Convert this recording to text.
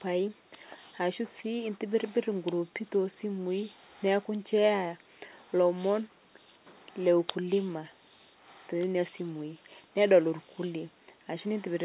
ashu sii intibbir nguruupi tosimui naaku in share lomon leukulima teinia simui nedol lkulie ashuu nintibirbir